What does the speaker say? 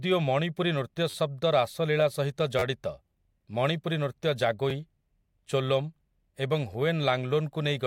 ଯଦିଓ ମଣିପୁରୀ ନୃତ୍ୟ ଶବ୍ଦ ରାସ ଲୀଲା ସହିତ ଜଡି଼ତ, ମଣିପୁରୀ ନୃତ୍ୟ ଜାଗୋଇ, ଚୋଲୋମ୍ ଏବଂ ହୁଏନ୍ ଲାଙ୍ଗ୍‌ଲୋନ୍‌କୁ ନେଇ